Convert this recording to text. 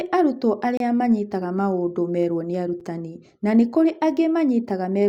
arutwo arĩa manyitaga maũndũ merwo nĩ arutani na nĩ kũrĩ angĩ manyitaga merwo